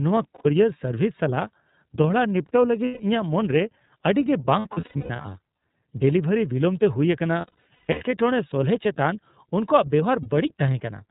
ᱱᱚᱶᱟ courier service ᱥᱟᱞᱟᱜ ᱫᱚᱲᱦᱟ ᱱᱤᱯᱴᱟᱹᱣ ᱞᱟᱹᱜᱤᱫ ᱤᱧᱟᱹᱜ ᱢᱚᱱᱨᱮ ᱟᱹᱰᱤᱜᱮ ᱵᱟᱝ ᱠᱩᱥᱤ ᱢᱮᱱᱟᱜᱼᱟ ᱾ ᱰᱮᱞᱤᱵᱷᱟᱹᱨᱤ ᱵᱤᱞᱚᱢ ᱛᱮ ᱦᱩᱭ ᱟᱠᱟᱱᱟ, ᱮᱴᱠᱮᱴᱚᱲᱮ ᱥᱚᱞᱦᱮᱭ ᱪᱮᱛᱟᱱ ᱚᱱᱠᱩᱣᱟᱜ ᱵᱮᱣᱦᱟᱨ ᱵᱟᱹᱲᱤᱡ ᱛᱟᱦᱮᱸ ᱠᱟᱱᱟ ᱾